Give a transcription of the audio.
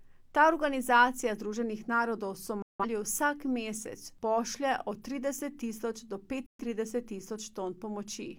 Ta organizacija Združenih narodov Somalijo vsak mesec pošlje od trideset tisoč do petintrideset tisoč ton pomoči.